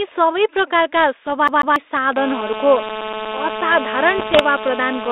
सबै प्रकारका सवारी साधनहरूको असाधारण सेवा प्रदान